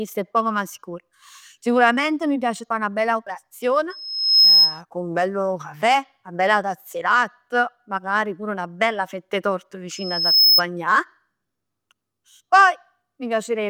Chest è poco ma sicuro. Sicurament m' piace 'a fa 'na bella colazione, nu bell cafè, 'na bella tazza 'e latt, magari pur 'na bella fett 'e tort vicin p' accumpagnà. Poi mi piacerebbe